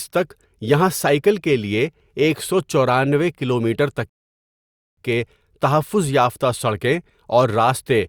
تک یہاں سائیکل کے لیے ایک سو چورانوے کلومیٹر تک کے تحفظ یافتہ سڑکیں اور راستے